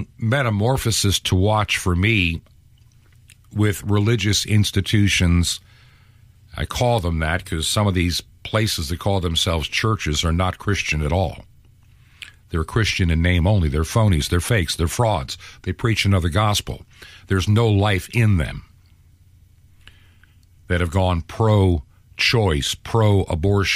metamorphosis to watch for me with religious institutions. I call them that because some of these places that call themselves churches are not Christian at all. They're Christian in name only. They're phonies. They're fakes. They're frauds. They preach another gospel. There's no life in them that have gone pro choice, pro abortion.